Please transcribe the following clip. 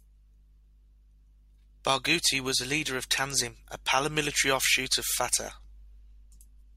Barghouti was a leader of Tanzim, a paramilitary offshoot of Fatah.